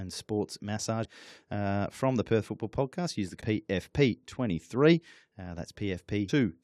and sports massages, uh, from the Perth Football Podcast. Use the PFP23. Uh, that's PFP23.